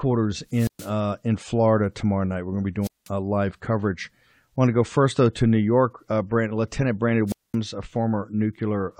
headquarters uh, in Florida tomorrow night. We're going to be a live coverage. I want to go first though to New York. Uh, Lieutenant Brandon Williams, a former nuclear